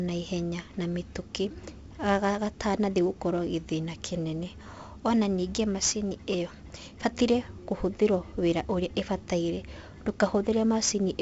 na ihenya ona mĩtũkĩ gatanathi gũtuĩka gĩthĩna kĩnene, ona ningĩ macini ĩyo ĩbataire kũhũthĩrwo wĩra ũrĩa ĩbataire ndũkahũthĩre macini